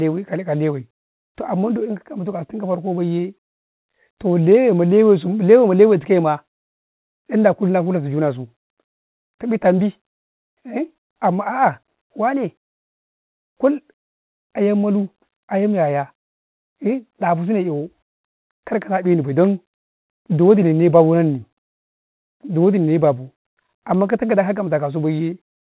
lewi kakka lewee, toh amman don ka ga matu kasu tun ka farko yee, to lewai ma lewe su lewe- ma lewe tuka maa Nna kullumm fulatau juna suu, tun da tam bi amma a'ah wane kull, ayam manu, ayam yaya 'yarasu ne amma, kar kasane Nni bay, dan da wadi nin ne babu nan nii, da wadi nin ne babu, amma ka takau da ka gamata kasu bay, yee,